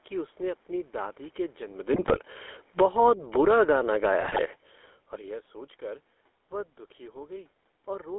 कि उसने अपनी दादी के जन्मदिन पर बहुत बुरा गाना गाया है और यह सोचकर वह दुखी हो गई और रोने